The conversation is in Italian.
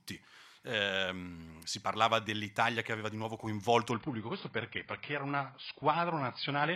ehm, si parlava dell'Italia che aveva di nuovo coinvolto il pubblico, questo perché? Perché era una squadra nazionale